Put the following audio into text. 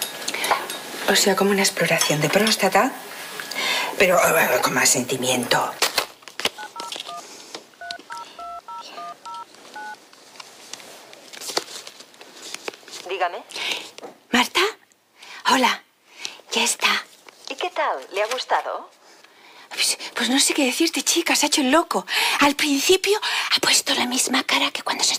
O sea, como una exploración de próstata, pero eh, con más sentimiento. Marta, hola, ya está. ¿Y qué tal? ¿Le ha gustado? Pues, pues, no sé qué decirte, chica, se ha hecho el loco. Al principio ha puesto la misma cara que cuando se